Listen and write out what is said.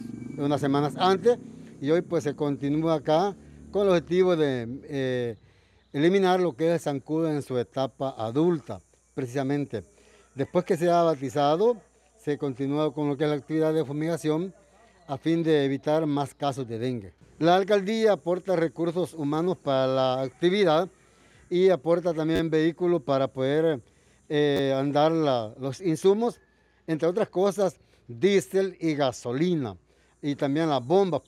unas semanas antes y hoy pues se continúa acá con el objetivo de eh, eliminar lo que es el zancudo en su etapa adulta, precisamente. Después que se ha batizado, se continúa con lo que es la actividad de fumigación a fin de evitar más casos de dengue. La alcaldía aporta recursos humanos para la actividad y aporta también vehículos para poder eh, andar los insumos, entre otras cosas, diésel y gasolina. Y también las bombas,